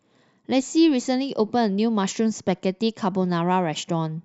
Lissie recently opened a new Mushroom Spaghetti Carbonara Restaurant